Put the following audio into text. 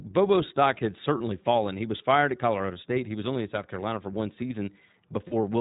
Bobo's stock had certainly fallen. He was fired at Colorado State. He was only at South Carolina for one season before Will